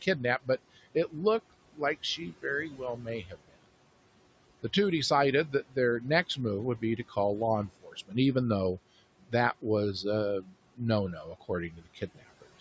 kidnapped, but it looked like she very well may have been. The two decided that their next move would be to call law enforcement, even though that was a no no, according to the kidnappers.